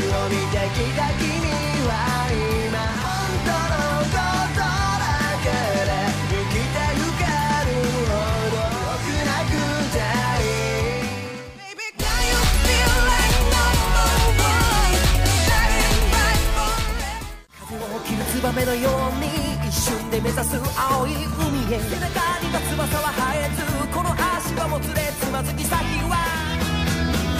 目指す青い海へ背中には翼は